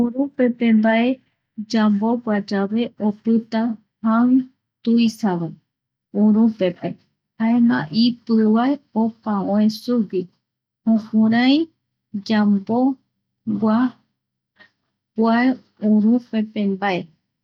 Urupepe mbae yambogua yave opita jai tuisa vae, urupepe jaema ipiu va opa oe sugui, jokurai ya maembogua kua urupepe mbae